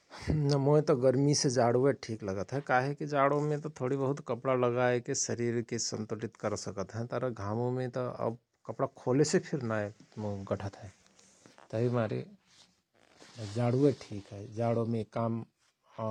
मोयत गर्मीसे जाणोय ठिक लगत हय । काहेकि जाणोमेत कपणा उपणा लगाएके फिर शरीरके सन्तुलित करसकत हयं । तर घामुमे त कपणा खोलेसे फिर नाय गठत हय । तहि मारे जाणुअय ठिक हय जाणोमे काम